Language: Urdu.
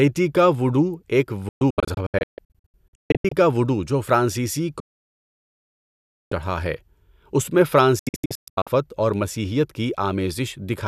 ہیٹی کا وُڈوو ایک وڈوو مذہب ہے۔ ہیٹی کا وُڈوو جو فرانسیسی چڑھا ہے اس میں فرانسیسی ثقافت اور مسیحیت کی آمیزش دکھائی